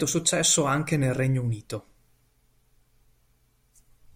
successo anche nel Regno Unito.